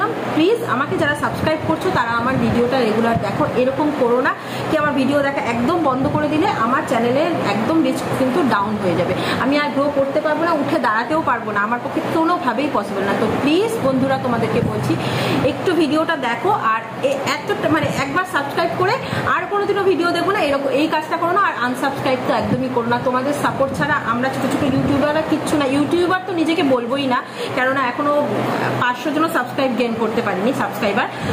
please আমাকে যারা subscribe করছো তারা আমার ভিডিওটা রেগুলার দেখো এরকম করো না কি আমার ভিডিও দেখা একদম বন্ধ করে দিলে আমার চ্যানেলের একদম রিচ ডাউন হয়ে যাবে আমি আর গ্রো করতে পারবো না উঠে দাঁড়াতেও পারবো না আমার পক্ষে কোনোভাবেই পসিবল না তো প্লিজ বন্ধুরা তোমাদেরকে বলছি একটু ভিডিওটা দেখো আর এত মানে একবার সাবস্ক্রাইব কোনো দিনও ভিডিও দেখবো না এরকম এই কাজটা করো না আর আনসাবস্ক্রাইব তো একদমই করো না তোমাদের সাপোর্ট ছাড়া আমরা ছোটো ছোটো ইউটিউবাররা কিচ্ছু না ইউটিউবার তো নিজেকে বলবোই না কেননা এখনও পাঁচশো জন সাবস্ক্রাইব গেন করতে পারিনি সাবস্ক্রাইবার